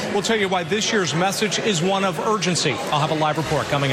We'll tell you why this year's message is one of urgency. I'll have a live report coming up.